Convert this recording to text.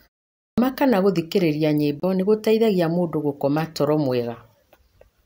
gũthoma kana gũthikĩrĩria nyĩmbo nĩ gũteithagia mũndũ gũkoma toro mwega.